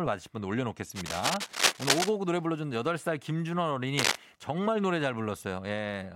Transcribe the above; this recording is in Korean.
받으실 분 올려놓겠습니다. 오늘 오곡 노래 불러준 8살 김준원 어린이 정말 노래 잘 불렀어요. 예.